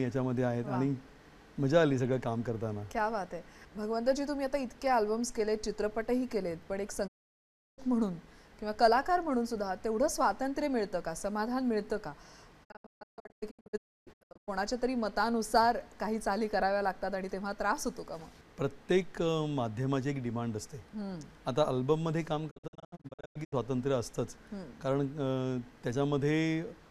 याच्यामध्ये आहेत आणि मजा आली सगळं काम करताना क्या बात आहे भगवंतजी तुम्ही आता इतके अल्बम्स केलेत चित्रपटही केलेत पण एक संगीत म्हणून किंवा कलाकार म्हणून सुद्धा तेवढं स्वातंत्र्य मिळतं का समाधान मिळतं का का मला असं वाटतं की कुठेतरी कोणाच्या तरी मतानुसार काही चाली कराव्या लागतात आणि तेव्हा त्रास होतो का मग प्रत्येक माध्यमाची एक डिमांड असते आता अल्बममध्ये काम करताना बऱ्यापैकी स्वातंत्र्य असतंच कारण त्याच्यामध्ये